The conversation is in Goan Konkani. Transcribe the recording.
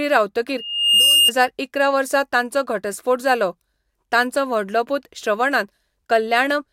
रावतकीर दोन हजार इकरा वर्सा तांचो घटस्फोट जालो. तांचो व्हडलो पूत श्रवणान कल्याणम